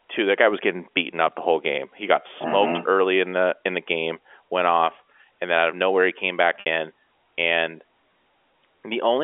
too. That guy was getting beaten up the whole game. He got smoked mm-hmm. early in the in the game, went off, and then out of nowhere he came back in and the only